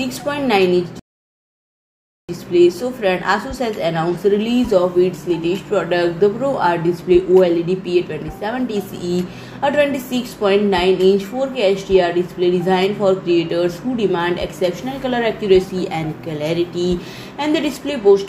26.9 inch display. So friend, ASUS has announced release of its latest product, the ProArt Display OLED pa 27 ce a 26.9 inch 4K HDR display designed for creators who demand exceptional color accuracy and clarity. And the display boasts